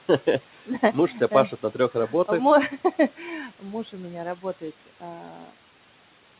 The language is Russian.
Муж у тебя пашет на трех работах. Муж у меня работает